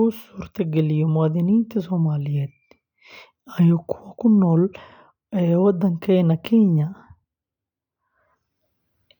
suurtageliyo muwaadiniinta Soomaaliyeed ee ku nool gudaha Kenya